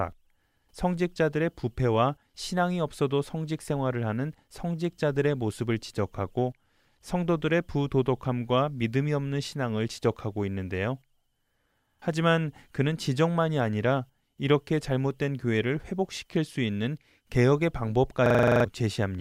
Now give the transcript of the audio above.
성직자들의 부패와 신앙이 없어도 성직 생활을 하는 성직자들의 모습을 지적하고 성도들의 부도덕함과 믿음이 없는 신앙을 지적하고 있는데요. 하지만 그는 지적만이 아니라 이렇게 잘못된 교회를 회복시킬 수 있는 개혁의 방법까지도 제시합니다.